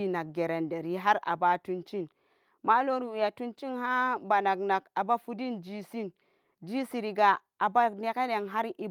naggeren deri har abatuncin maloriwe atuncin ha'a banag nag abafidin jisin, jisi riga abag negen har